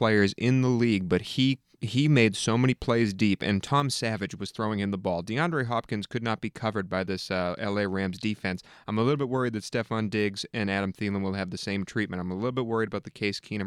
players in the league, but he he made so many plays deep, and Tom Savage was throwing him the ball. DeAndre Hopkins could not be covered by this uh, LA Rams defense. I'm a little bit worried that Stefon Diggs and Adam Thielen will have the same treatment. I'm a little bit worried about the Case Keenum